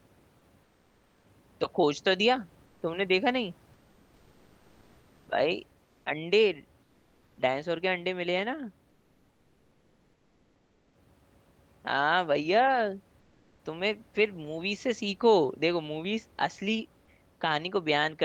तो खोज तो दिया तुमने देखा नहीं भाई अंडे डायनासोर के अंडे मिले हैं ना हाँ भैया तुम्हें फिर मूवी से सीखो देखो मूवीज असली कहानी को बयान